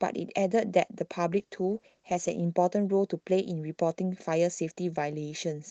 but IT added that the public too has an important role to play in reporting fire safety violations